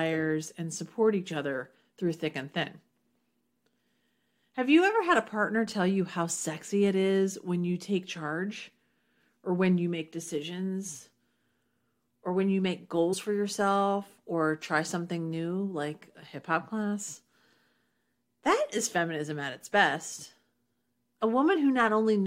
desires and support each other through thick and thin. Have you ever had a partner tell you how sexy it is when you take charge, or when you make decisions, or when you make goals for yourself, or try something new like a hip hop class? That is feminism at its best a woman who not only